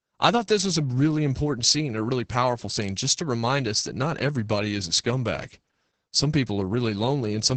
I thought this was a really important scene, a really powerful scene, just to remind us that not everybody is a scumbag. Some people are really lonely and some